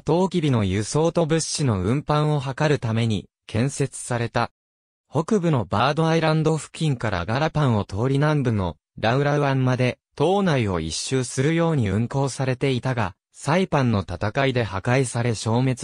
トウキビの輸送と物資の運搬を図るために、建設された。北部のバードアイランド付近からガラパンを通り南部のラウラウ湾まで、島内を一周するように運行されていたが、サイパンの戦いで破壊され消滅